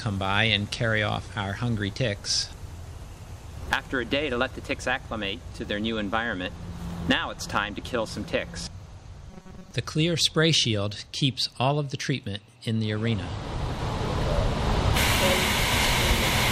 come by and carry off our hungry ticks. After a day to let the ticks acclimate to their new environment, now it's time to kill some ticks. The clear spray shield keeps all of the treatment in the arena.